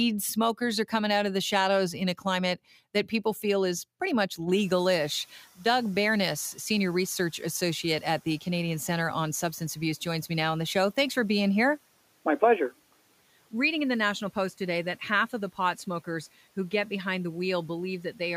Weed smokers are coming out of the shadows in a climate that people feel is pretty much legalish. Doug Beirness, Senior Research Associate at the Canadian Centre on Substance Abuse, joins me now on the show. Thanks for being here. My pleasure reading in the National Post today that half of the pot smokers who get behind the wheel believe that they